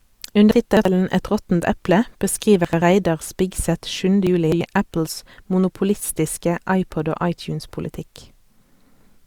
Under tittelen "Et råttent eple" beskriver Reidar Spigseth 7. juli Apples monopolistiske iPod- og iTunes-politikk.